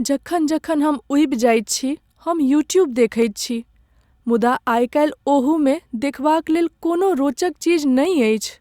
जखन जखन हम ऊबि जाइत छी, हम यूट्यूब देखैत छी। मुदा आइ काल्हि ओहूमे देखबाक लेल कोनो रोचक चीज नहि अछि।